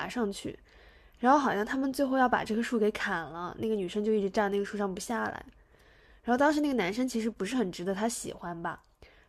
上去。然后好像他们最后要把这棵树给砍了，那个女生就一直站那个树上不下来。然后当时那个男生其实不是很值得她喜欢吧，